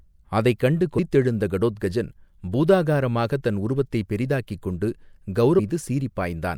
அதை கண்டு கொதித்தெழுந்த கடோத்கஜன் பூதாகாரமாக தன் உருவத்தை பெரிதாக்கிக் கொண்டு கௌரவர்கள் மீது சீறி பாய்ந்தான்.